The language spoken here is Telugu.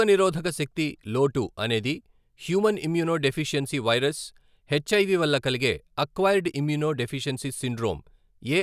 నిరోధక శక్తి లోటు అనేది human immunodeficiency virus, HIV వల్ల కలిగే అక్వైర్డ్ ఇమ్యునో డెఫిషియెన్సీ సిండ్రోమ్,